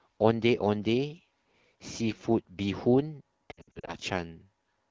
Ondeh Ondeh Seafood Bee Hoon and Belacan